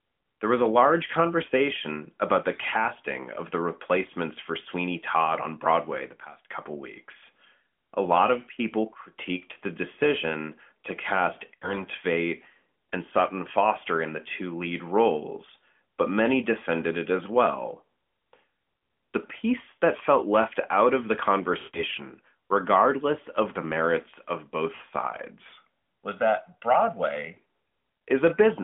There was a large conversation about the casting of the replacements for Sweeney Todd on Broadway the past couple weeks. A lot of people critiqued the decision to cast Aaron Tveit and Sutton Foster in the two lead roles, but many defended it as well. The piece that felt left out of the conversation, regardless of the merits of both sides, was that Broadway is a